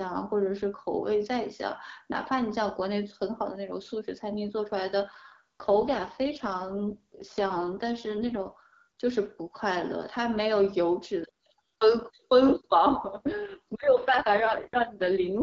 像，或者是口味再像，哪怕你像国内很好的那种素食餐厅做出来的，口感非常像，但是那种就是不快乐，它没有油脂的芬芬芳，没有办法让让你的灵